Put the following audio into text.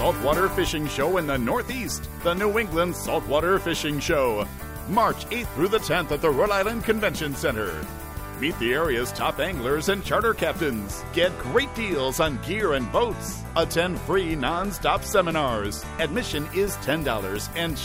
saltwater fishing show in the Northeast, the New England Saltwater Fishing Show, March 8th through the 10th at the Rhode Island Convention Center. Meet the area's top anglers and charter captains. Get great deals on gear and boats. Attend free non-stop seminars. Admission is $10 and